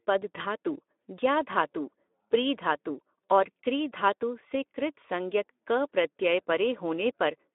धातु, ज्ञा धातु, प्री धातु, और कृ धातु, से कृत्संज्ञक क प्रत्यय परे होने पर